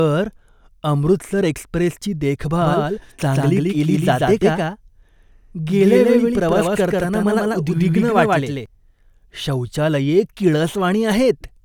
Sir, Amritsar एक्स्प्रेसची देखभाल चांगली केली जाते का? गेल्या वेळी प्रवास करताना मला उद्विग्न वाटले. शौचालये किळसवाणी आहेत.